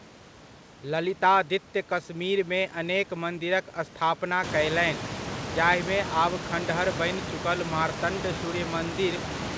ललितादित्य कश्मीरमे अनेक मन्दिरक स्थापना कयलनि, जाहिमे आब खँड़हर बनि चुकल मार्तण्ड सूर्य मन्दिर